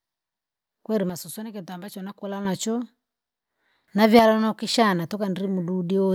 kwali masusu ni kintu nakuala nacho? Navyala nukishana tuku ndri mududi